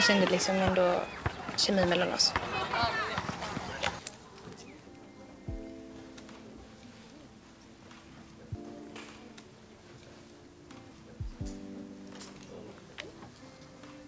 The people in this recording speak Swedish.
kände liksom ändå kemi mellan oss.